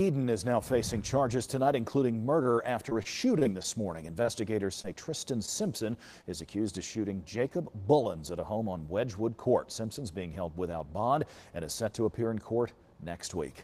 Eden is now facing charges tonight, including murder after a shooting this morning. Investigators say Tristan Simpson is accused of shooting Jacob Bullens at a home on Wedgewood Court. Simpson's being held without bond and is set to appear in court next week.